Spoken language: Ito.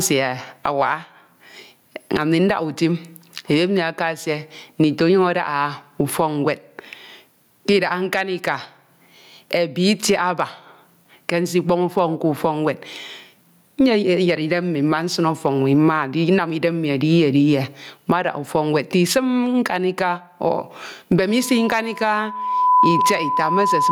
nsie awaha. Ami ndaha utim, ebe mmi aka esie, ndito ọnyuñ adaha ufọk ñwed. Ke idaha nkanika ebe itiaba ke nsikpọñ ufọk ndaha ufọk ñwed. Nyeyere idem mmi mma nsine ọfọñ mmi mma nnam idem mmi ediyie ediyie mmadaha ufọk ñwed, etisim ọ mbemisi nkanika itiaita mmesesim